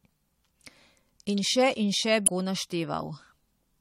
In še in še lahko našteval.